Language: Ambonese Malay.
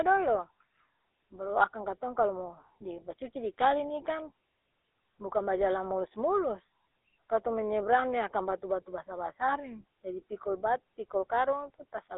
dolo baru akang katong mo di bacuci di kali ni kan bukan bajalang mulus-mulus, katong menyebrang deng akang batu-batu basar-basar ini, jaji pikol bat pikol karong tu tasala